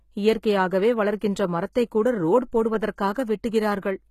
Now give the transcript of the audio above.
இயற்கையாகவே வளர்கின்ற மரத்தை கூட ரோட் போடுவதற்காக வெட்டுகிறார்கள்